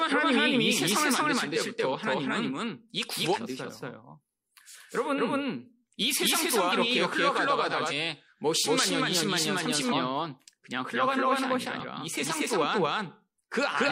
여러분, 하나님이 이 세상을 만드실 때부터 하나님은 이 구원 만드셨어요. 여러분, 이 세상 또한 이렇게 흘러가다가 나중에 뭐 10만 년, 20만 년, 30만 년 그냥 흘러가는 것이 아니라 이 세상 또한 그 안에